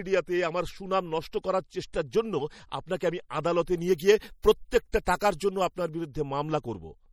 মিডিয়াতে আমার সুনাম নষ্ট করার চেষ্টার জন্য, আপনাকে আমি আদালতে নিয়ে গিয়ে প্রত্যেকটা টাকার জন্য আপনার বিরুদ্ধে মামলা করব।